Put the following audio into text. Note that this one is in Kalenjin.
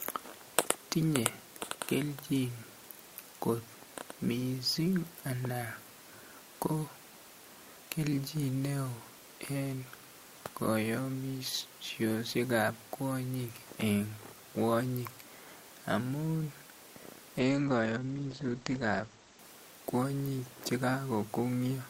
Tinye kelchin neo kot mising anan ko kelchin neo en kayomisosyek ab kwonyik en kwonyik amun en kayomisutik ab kwonyik Che kagongyo